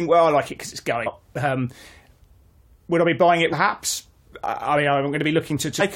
well. I like it because it's going Um, would I be buying it Perhaps. I mean, I'm going to be looking to just take